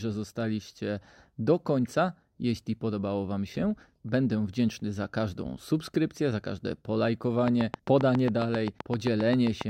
że zostaliście do końca. Jeśli podobało Wam się, będę wdzięczny za każdą subskrypcję, za każde polajkowanie, podanie dalej, podzielenie